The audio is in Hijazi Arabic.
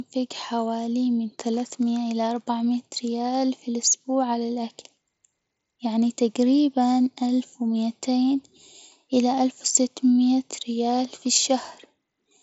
ينفج حوالي من ثلاثمائة إلى أربعمائة ريال في الأسبوع على الأكل، يعني تجريبًا ألف ومئتين إلى ألف وستمائة ريال في الشهر،